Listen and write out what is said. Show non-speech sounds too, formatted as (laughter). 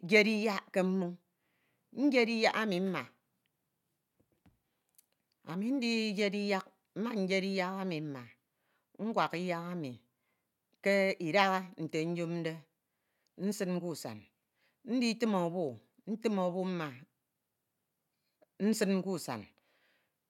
iyak a mmoñ, nyed iyak emi mma, (noise) nmak iyak emi ke idaha nte